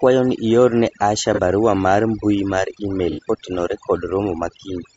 akwayo ni ione Asha barua mar mbui mar email kotenore kod romo ma Kiny